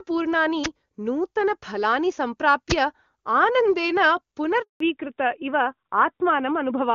पात्रपूर्णानि नूतनफलानि सम्प्राप्य आनन्देन पुनर्नवीकृत इव आत्मानम् अनुभवामि।